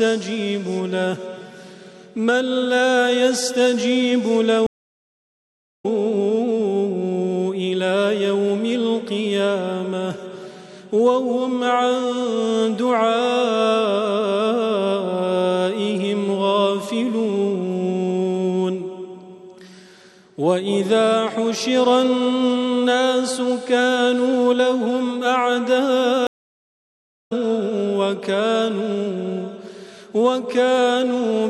يستجيب له من لا يستجيب له إلى يوم القيامة وهم عن دعائهم غافلون وإذا حشر الناس كانوا لهم أعداء وكانوا وكانوا